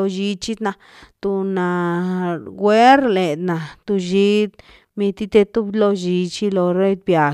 lollichi na tona werle na to lli guid mieti tu lo llichi lo roi piakan